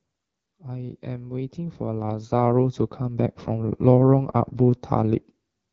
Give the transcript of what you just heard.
I am waiting for Lazaro to come back from Lorong Abu Talib